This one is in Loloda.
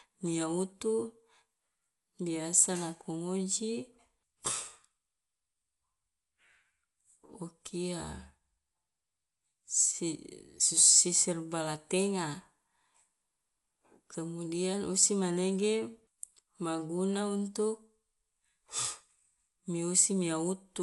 mia utu biasa nako ngoji o kia si- su sisir bala tenga, kemudian usi manege ma guna untuk mi usi mia utu